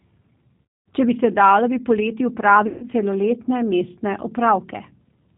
Če bi se dalo, bi poleti opravil celoletne mestne opravke.